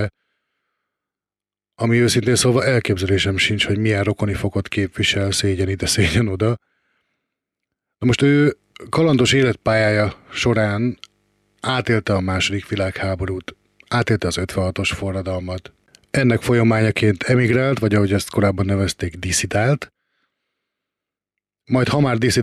ami őszintén szóval elképzelésem sincs, hogy milyen rokoni fokot képvisel szégyen ide, szégyen oda. Na most ő kalandos életpályája során átélte a második világháborút, átélte az 56-os forradalmat. Ennek folyamányaként emigrált, vagy ahogy ezt korábban nevezték, diszidált, majd ha már diszidált